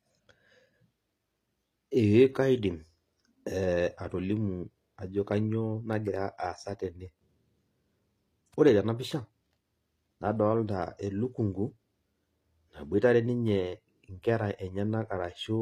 Ee kaidim, eh atolimu ajo kanyioo nagira aasa tene. Ore tenapisha, nadolta elukunku, naboitare ninye inkera enyanak arashu